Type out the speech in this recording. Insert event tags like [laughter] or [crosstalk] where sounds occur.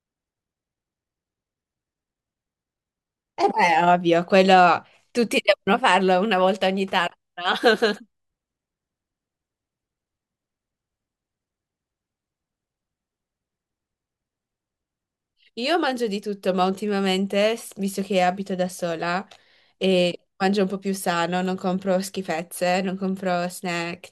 Eh beh, è ovvio, quello tutti devono farlo una volta ogni tanto, no? [laughs] Io mangio di tutto, ma ultimamente, s- visto che abito da sola e mangio un po' più sano, non compro schifezze, non compro snack,